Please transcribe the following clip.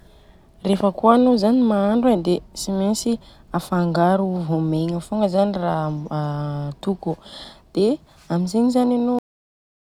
Rehefa kôa zany anô zany mahandro e dia tsy mentsy afangaro vômegna fogna zany i ra atoko, dia amzegny zany anô mihinana